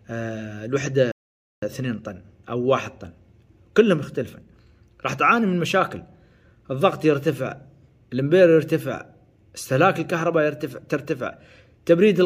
آه، الوحدة 2 طن او 1 طن كلهم يختلفون راح تعاني من مشاكل الضغط يرتفع الامبير يرتفع استهلاك الكهرباء يرتفع ترتفع تبريد